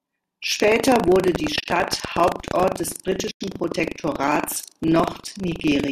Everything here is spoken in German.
Später wurde die Stadt Hauptort des britischen Protektorats Nordnigeria.